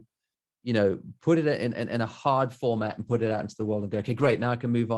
you know, put it in, in, in a hard format and put it out into the world and go, okay, great, now I can move on